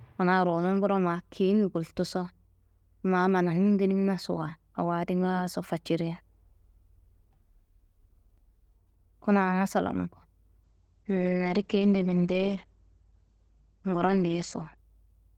kuna ruwunumburo ma kiyin gultuso, ma mananum duniminasowa awo adi ngaaso facirin. Kuna masalambo mana neri keyende mindeye ngurondeyeso,